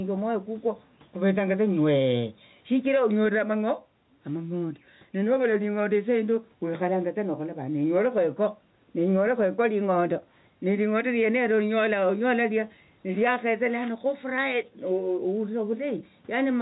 omwoyo kukwo kuvetsangatsa nywee shichira onyolere amango amang'ondo ninovula ling'ondo esa yindi wikhalangatsa novola vane nenyolekho heko nenyolekho heko ling'ondo neling'ondo lienelo onyola liakhetsa lano khufuraye ohulira ovulayi lano